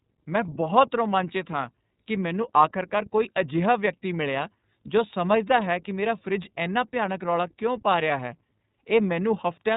ਮੈਂ ਬਹੁਤ ਰੋਮਾਂਚਿਤ ਹਾਂ ਕਿ ਮੈਨੂੰ ਆਖ਼ਰਕਾਰ ਕੋਈ ਅਜਿਹਾ ਵਿਅਕਤੀ ਮਿਲਿਆ ਜੋ ਸਮਝਦਾ ਹੈ ਕਿ ਮੇਰਾ ਫਰਿੱਜ ਇੰਨਾ ਭਿਆਨਕ ਰੌਲਾ ਕਿਉਂ ਪਾ ਰਿਹਾ ਹੈ ਇਹ ਮੈਨੂੰ ਹਫ਼ਤਿਆਂ